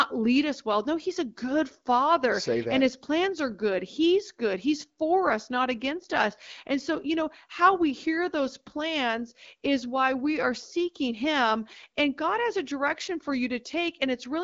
lead us well. No, He's a good Father. And His plans are good. He's good. He's for us, not against us. And so, you know, how we hear those plans is why we are seeking Him. And God has a direction for you to take, and it's really